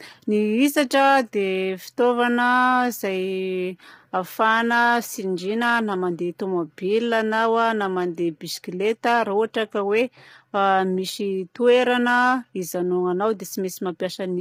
Ny hisatra dia fitaovana izay ahafahana tsindrina na mandeha tomobile anao na mandeha bisikileta raha ohatra ka hoe misy toerana hijanonanao dia tsy maintsy mampiasa ny